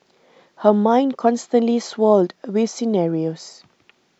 her mind constantly swirled with scenarios